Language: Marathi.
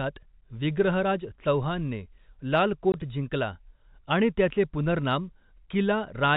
विग्रहराज चौहानने लाल कोट जिंकला आणि त्याचे पुनर्नाम किला राय